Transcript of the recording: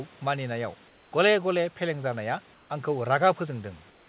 मानिनायाव गले-गले फेलेंजानाया आंखौ रागा फोजोंदों।